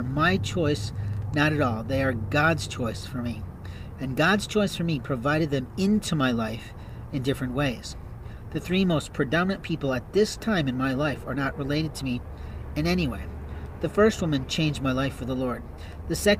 my choice, not at all. They are God's choice for me. And God's choice for me provided them into my life in different ways. The three most predominant people at this time in my life are not related to me in any way. The first woman changed my life for the Lord. The second